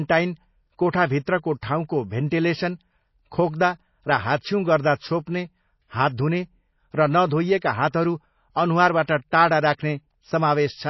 quarantine, कोठाभित्रको ठाउँको ventilation, खोक्दा र हाँच्छ्युँ गर्दा छोप्ने, हात धुने र नधोइएका हातहरू अनुहारबाट टाढा राख्ने समावेश